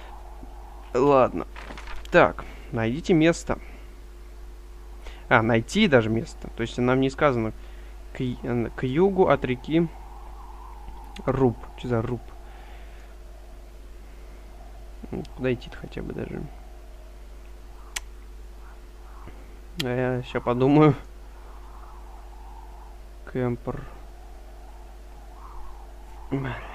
Ладно. Так, найдите место. А, найти даже место. То есть нам не сказано к, к югу от реки Руб. Что за Руб? Ну, куда идти хотя бы даже. А я сейчас подумаю. Кемпер.